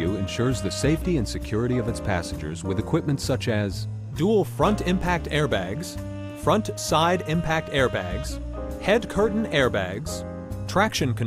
ensures the safety and security of its passengers with equipment such as dual front impact airbags, front side impact airbags, head curtain airbags, traction